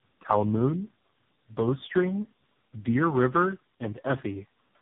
Talmoon, Bowstring, Deer River, and Effie.